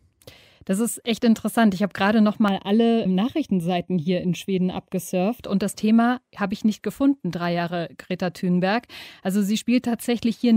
Das ist echt interessant. Ich habe gerade noch mal alle Nachrichtenseiten hier in Schweden abgesurft und das Thema habe ich nicht gefunden. Drei Jahre Greta Thunberg. Also sie spielt tatsächlich hier